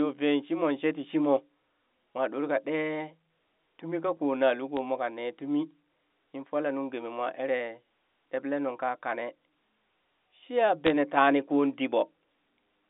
yoo vee shimoo she tii shimoo mo ɗoree ka ɗee tumi kakoo na lul kakoo moka ne tumi nin folaa nungemi mo eree ɓaɓlee nung kakane shiiya benee tanin kon dii ɓoo